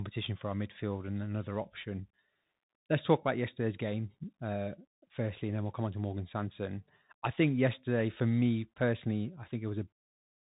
competition for our midfield and another option. Let's talk about yesterday's game uh, firstly, and then we'll come on to Morgan Sanson. I think yesterday, for me personally, I think it was a